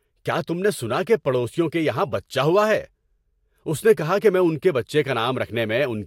کیا تم نے سنا کہ پڑوسیوں کے یہاں بچہ ہوا ہے؟ اس نے کہا کہ میں ان کے بچے کا نام رکھنے میں ان